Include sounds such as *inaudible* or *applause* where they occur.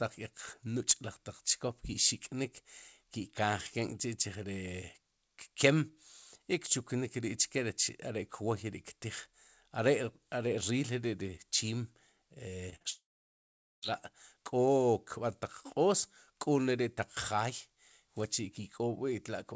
laj nuch' laj chkop ki' xik'nik, ki'kanjken k'chi'chij ri kkem i kchuknik k'ri chi'chke rech are'kwoy ri ktij are ril ri'ri chiim *hesitation* k'o kb'an ptaq q'oos kóneri taq jaay wa'chi'ki'k'oob'wi' tla'kb'an